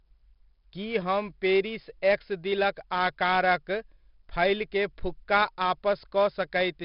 की हम पेरिस एक्स दिलक आकारक फइलके फुक्का आपस कऽ सकैत